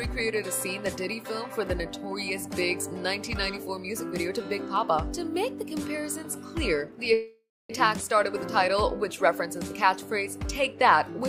recreated a scene that Diddy filmed for the Notorious Big's 1994 music video to Big Poppa. To make the comparisons clear, the attack started with the title, which referenced as the catchphrase, take that,